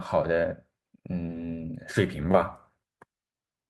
好的嗯水平吧。